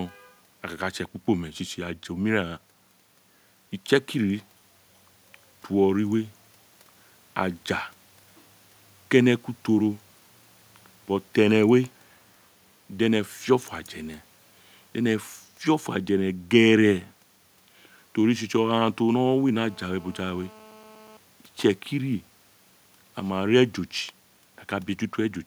a kaka tse ekp kpome tsi tsi àjà omiren gháàn itse kiri tí uwo ri we aja kénè kuto téne ue di éné fi ofo aja ene gere to ri tsi tsi ogharan ti o no wo aja we boja we itsekiri a ma ri ejoji di a ka beju to ejoji